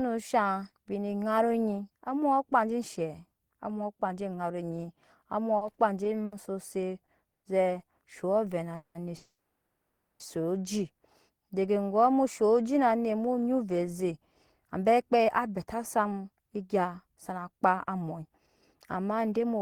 zhaŋ bi ne ŋaru nyi amoɔ kpa je shɛ amoɔ kpaa je ŋaru nyi amɔ kpaa je mu soo se ze zhop avɛ na anet shap oji dege gɔɔ mu shop oji na anet munyi ovɛ ze abɛ kpei abɛ ta zamu egya sana kpaa amoi amma de mu